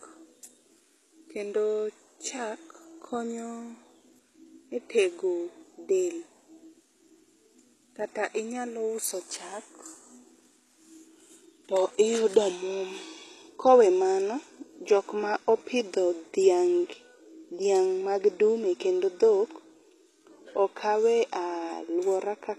kendo chak konyo e tego del kata inyalo uso chak to iyudo omuom. Kowe mano jokma opidho dhiang gi, dhiang mag dume kendo dhok okawe e aluora kaka